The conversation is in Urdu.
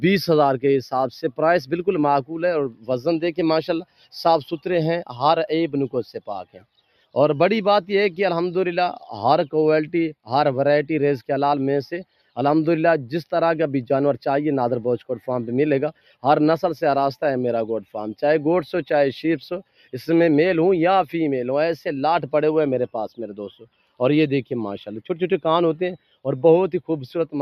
بیس ہزار کے حساب سے پرائس بالکل معقول ہے اور وزن دے کے ماشاءاللہ صاف ستھرے ہیں ہر عیب نکت سے پاک ہیں اور بڑی بات یہ ہے کہ الحمدللہ ہر کوالٹی ہر ورائٹی ریز کے حلال میں سے الحمدللہ جس طرح کا بھی جانور چاہیے نادر بوجھ گوڈ فارم پہ ملے گا ہر نسل سے آراستہ ہے میرا گوڈ فارم چاہے گوٹس ہو چاہے شیپس ہو اس میں میل ہوں یا فیمیل ہوں ایسے لاٹ پڑے ہوئے ہیں میرے پاس میرے دوستوں اور یہ دیکھیں ماشاءاللہ چھوٹے چھوٹے کان ہوتے ہیں اور بہت ہی خوبصورت